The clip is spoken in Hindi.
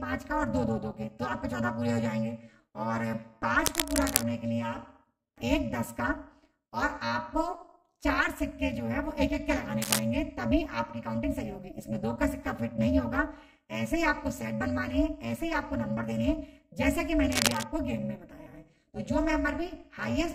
पांच का और दो दो दो के तो आपके चौदह पूरे हो जाएंगे और पांच को पूरा करने के लिए आप एक दस का और आपको चार सिक्के जो है वो एक एक के लगाने पड़ेंगे तभी आपकी काउंटिंग सही होगी इसमें दो का सिक्का फिट नहीं होगा ऐसे ही आपको सेट बनवाने हैं ऐसे ही आपको नंबर देने हैं जैसा कि मैंने अभी आपको गेम में बताया है तो जो मेंबर भी हाईएस्ट